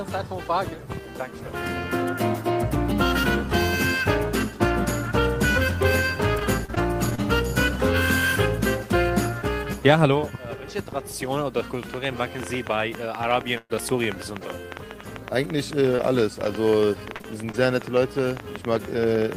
Zeit für eine Frage? Dankeschön. Ja, hallo. Welche Traditionen oder Kulturen machen Sie bei Arabien oder Syrien besonders? Eigentlich äh, alles. Also wir sind sehr nette Leute. Ich mag äh,